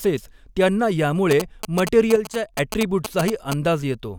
तसेच त्यांना यामुळे मटेरिअलच्या ॲट्रिब्युटचाही अंदाज यॆतो.